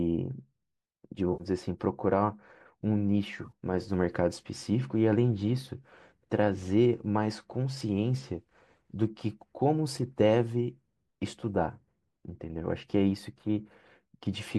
de, vamos dizer assim, procurar um nicho mais no mercado específico e, além disso, trazer mais consciência do que como se deve estudar, entendeu? Eu acho que é isso que, que